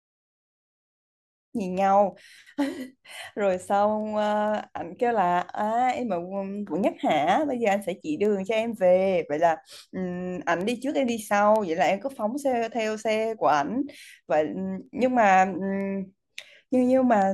đôi mắt nhìn nhau bốn mắt nhìn nhau rồi xong ờ, ảnh kêu là à, em ở quận quận Nhất hả bây giờ anh sẽ chỉ đường cho em về vậy là ừm, ảnh đi trước em đi sau vậy là em cứ phóng xe theo xe của ảnh vậy ừm, nhưng mà ừm, nhưng nhưng mà